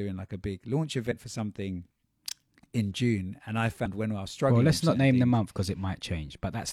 doing like a big launch event for something in june and i found when i was struggling well let's not name things, the month because it might change but that's